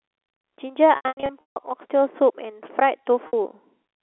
ginger onions pork oxtail soup and fried tofu